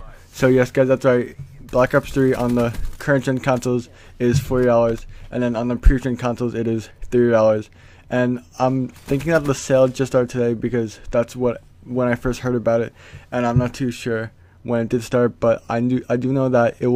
So yes guys, that's right. Black Ops 3 on the current gen consoles is $40 and then on the pre-gen consoles it is $30 and I'm thinking that the sale just started today because that's what when I first heard about it, and I'm not too sure when it did start, but I do I do know that it